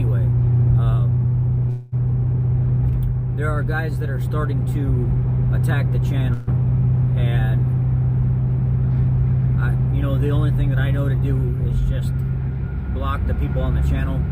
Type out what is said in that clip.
Anyway there are guys that are starting to attack the channel and I, you know the only thing that I know to do is just block the people on the channel